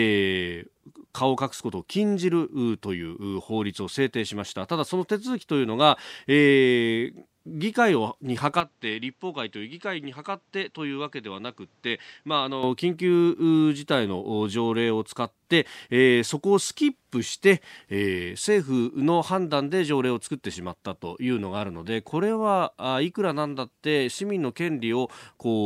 えー、顔を隠すことを禁じるという法律を制定しました。ただその手続きというのが、えー議会をに諮って立法会という議会に諮ってというわけではなくて、まあ、あの緊急事態の条例を使っ、えー、そこをスキップして、えー、政府の判断で条例を作ってしまったというのがあるのでこれはあいくらなんだって市民の権利をこ